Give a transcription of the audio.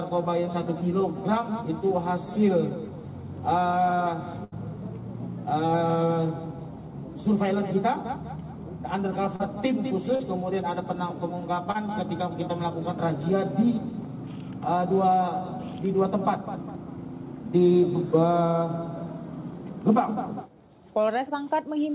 narkoba yang satu kilogram itu hasil uh, uh, surveillance kita, undercover tim khusus, kemudian ada pengungkapan ketika kita melakukan razia di uh, dua di dua tempat di uh, Gebang. Polres Langkat menghimbau